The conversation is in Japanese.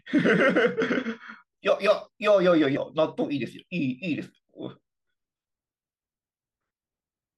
いや、いや、いや、いや、いや、いや、納豆いいですよ。いい、いいです。うん